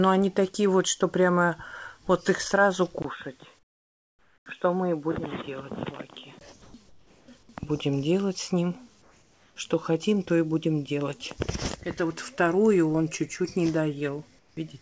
они такие вот, что прямо вот их сразу кушать что мы будем делать с Лаки. Будем делать с ним, что хотим, то и будем делать. Это вот вторую он чуть-чуть не доел, видите?